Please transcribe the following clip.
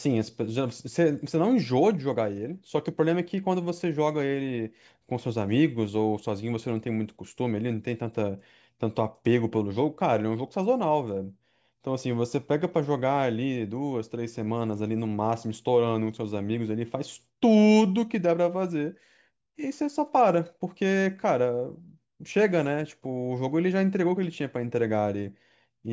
assim, as pe- já- você você não enjoa de jogar ele, só que o problema é que quando você joga ele com seus amigos ou sozinho, você não tem muito costume, ele não tem tanta, tanto apego pelo jogo, cara, ele é um jogo sazonal, velho. Então, assim, você pega pra jogar ali duas, três semanas ali no máximo, estourando com seus amigos, ele faz tudo que dá pra fazer. E aí você só para, porque, cara, chega, né? Tipo, o jogo ele já entregou o que ele tinha pra entregar ali.